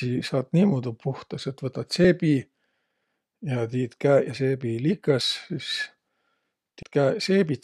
saat niimuudu puhtas, et võtat seebi ja tiit käeq ja seebi likõs, sis tiit käeq seebitses,